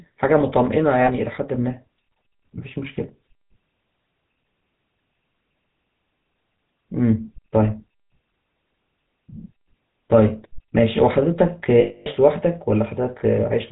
حاجة مطمئنة يعني إلى حد ما مفيش مشكلة امم طيب طيب ماشي هو حضرتك آه، عايش لوحدك ولا حضرتك آه، عايش